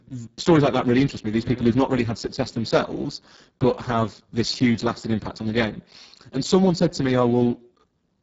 stories like that really interest me. These people who've not really had success themselves, but have this huge lasting impact on the game. And someone said to me, "Oh well,